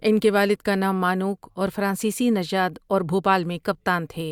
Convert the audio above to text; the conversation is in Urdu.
ان کے والد کا نام مانوک اور فرانسسی نژاد اور بھوپال میں کپتان تھے ۔